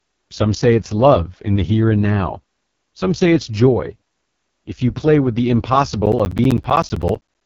Some say it's love in the here and now. Some say it's joy. If you play with the impossible of being possible,